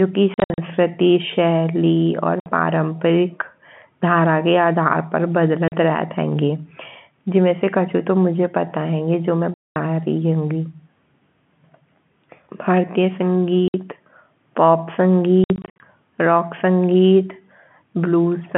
जो की संस्कृति शैली और परम्परागत धारा के आधार पर बदलत रहत हेन्गे। जिमे से कछु तो मोये पता हेन्गे जो मै रही हुंगी। भारतीय संगीत, पॉप संगीत, रॉक संगीत, ब्लू